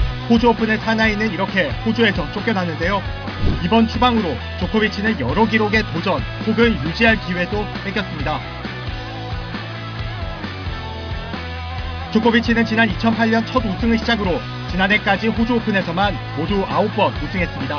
호주 오픈의 사나이는 이렇게 호주에서 쫓겨났는데요 이번 추방으로 조코비치는 여러 기록의 도전 혹은 유지할 기회도 뺏겼습니다. 조코비치는 지난 2008년 첫 우승을 시작으로 지난해까지 호주 오픈에서만 모두 9번 우승했습니다.